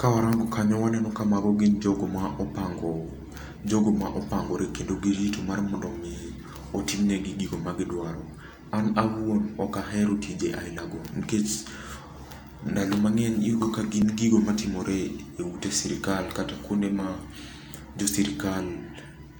Kawarango kanyo waneno ka mago gin jogo ma opango, jogo ma opangore kendo girito mar mondo mi otimnegi gigo ma gidwaro. An awuon okahero tije aila go nikech ndalo mang'eny iyudo ka gin gigo matimore e ute sirkal kata kuonde ma jo sirkal